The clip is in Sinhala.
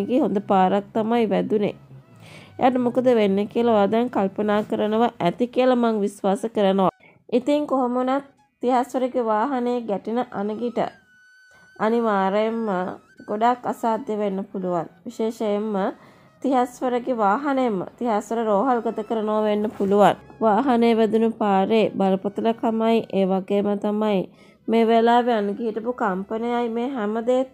හොඳ පාරක් තමයි වැදුනේ. යට මොකද වෙන්න කියලා ඔයාදැන් කල්පනා කරනවා ඇති කියලා මං විශ්වාස කරනවා. ඉතින් කොහොමනත් තිහස්වරක වාහනේ ගැටෙන අනගිට අනිවාර්යෙන්ම ගොඩක් අසාධ්‍ය වෙන්න පුළුවන්. විශේෂයෙන්ම තිහස්වරගේ වාහනයම තිහස්වර රෝහල්ගත කරනෝ වෙන්න පුළුවන්. වාහනය වැදුණු පාරේ බලපතල කමයි ඒ වගේම තමයි. මේ වෙලාව අනගහිටපු කම්පනයයි මේ හැමදේත්